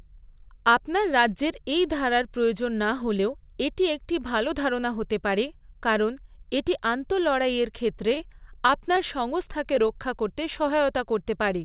আপনার রাজ্যের এই ধারার প্রয়োজন না হলেও এটি একটি ভাল ধারণা হতে পারে, কারণ এটি আন্তঃলড়াইয়ের ক্ষেত্রে আপনার সংস্থাকে রক্ষা করতে সহায়তা করতে পারে।